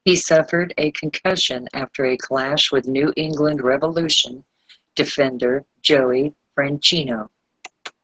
He suffered a concussion after a clash with New England Revolution defender Joey Franchino.